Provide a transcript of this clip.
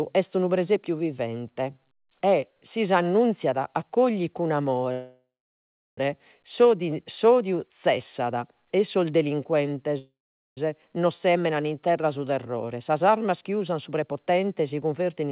est unu presepiu vivente e si s'annunzian, accoglit cun amore su odiu zessat e sos delinquentes no semenan in terra su terrore, sas armas chi usan su prepotente si cunvertin